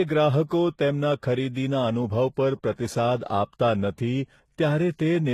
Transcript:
ગ્રાહકો તેમના ખરીદીના અનુભવ પર પ્રતિસાદ આપતા નથી, ત્યારે તે